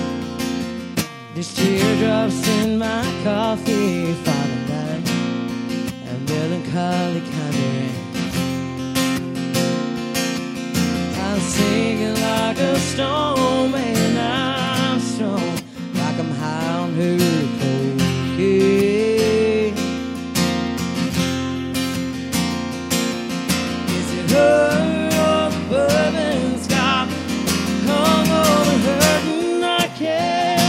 There's teardrops in my coffee.